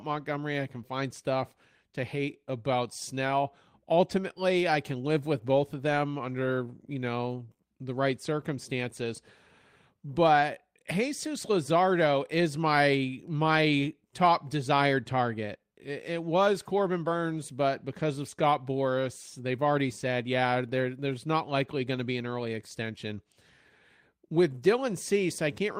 Montgomery. I can find stuff to hate about Snell. Ultimately, I can live with both of them under, you know, the right circumstances. But Jesus Luzardo is my my top desired target. It, was Corbin Burnes, but because of Scott Boras, they've already said, yeah, there there's not likely going to be an early extension. With Dylan Cease, I can't